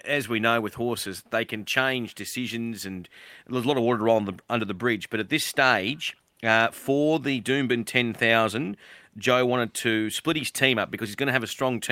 as we know with horses, they can change decisions, and there's a lot of water on the, under the bridge. But at this stage, uh, for the Doomben 10,000, Joe wanted to split his team up because he's going to have a strong